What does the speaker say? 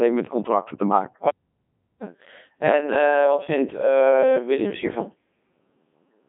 heeft met contracten te maken. contracten. En eh, wat vindt eh, Williams hiervan?